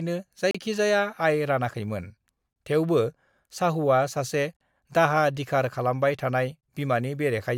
जायखिजाया आय रानाखैमोन, थेवबो शाहुआ सासे दाहा दिखार खालामबाय थानाय बिमानि बेरेखायै